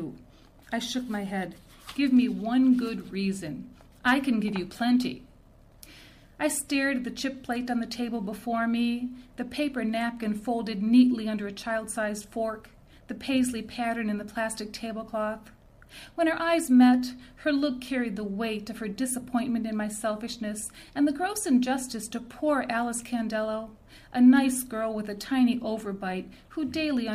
I shook my head. Give me one good reason. I can give you plenty. I stared at the chip plate on the table before me, the paper napkin folded neatly under a child sized fork, the paisley pattern in the plastic tablecloth. When her eyes met, her look carried the weight of her disappointment in my selfishness and the gross injustice to poor Alice Candelo, a nice girl with a tiny overbite who daily